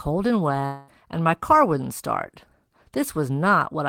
cold and wet, and my car wouldn't start. This was not what